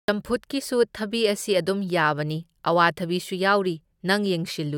ꯆꯝꯐꯨꯠꯀꯤꯁꯨ ꯊꯕꯤ ꯑꯁꯤ ꯑꯗꯨꯝ ꯌꯥꯕꯅꯤ, ꯑꯋꯥꯊꯕꯤꯁꯨ ꯌꯥꯎꯔꯤ, ꯅꯪ ꯌꯦꯡꯁꯤꯟꯂꯨꯗꯅꯥ!